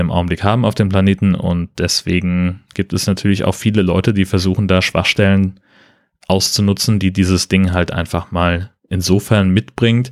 im Augenblick haben auf dem Planeten. Und deswegen gibt es natürlich auch viele Leute, die versuchen, da Schwachstellen auszunutzen, die dieses Ding halt einfach mal insofern mitbringt,